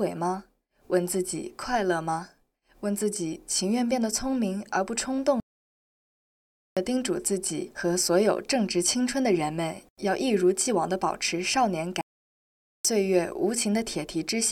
悔吗？”问自己：“快乐吗？”问自己：“情愿变得聪明而不冲动地叮嘱自己和所有正值青春的人们，要一如既往地保持少年感，岁月无情的铁蹄之